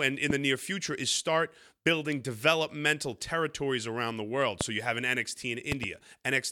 and in the near future is start building developmental territories around the world. So you have an NXT in India, NXT